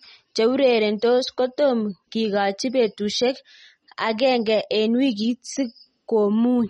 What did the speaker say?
cheureretos kotam kigachin petushek agenge eng wikit si komung